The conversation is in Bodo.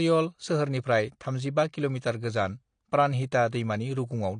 सोहोरनिफ्राय 35 कि.मि. गोजान प्राणहिता दैमानि रुगुंआव